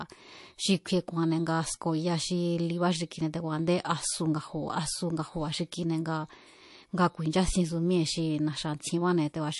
xi kju̱i̱e̱ ku̱a̱nne̱ nga sko̱ya libá xi kuine̱ te̱ku̱a̱ a̱ndé asu nga̱ju̱ba̱, asu nga̱ju̱ba̱ xi kine̱ nga, nga ku̱i̱nchásiensu míée̱ xi na̱xa̱ntsjienbáne̱, te̱ku̱a̱ xi